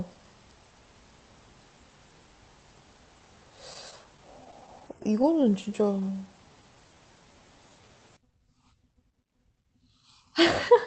이거는 진짜.